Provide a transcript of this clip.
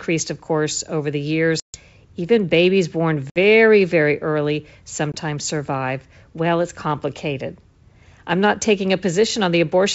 increased, of course, over the years. Even babies born very, very early sometimes survive. Well, it's complicated. I'm not taking a position on the abortion